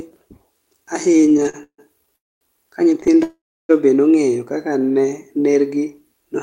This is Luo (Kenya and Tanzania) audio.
ahinya ka nyithindo be nong'eyo kaka ner gi